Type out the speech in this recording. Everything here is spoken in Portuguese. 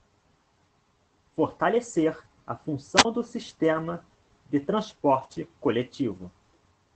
Fortalecer a função do sistema de transporte coletivo